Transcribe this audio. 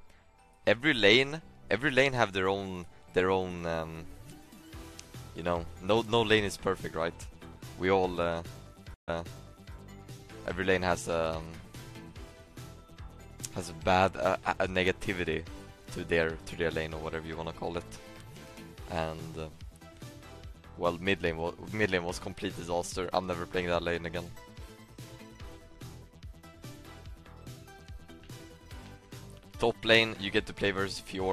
every lane every lane have their own their own um, you know no no lane is perfect right. We all uh, every lane has a um, has a bad uh, a negativity to their to their lane or whatever you wanna call it, and. Uh, well, mid lane, was, mid lane was complete disaster. I'm never playing that lane again. Top lane, you get to play versus Fiora.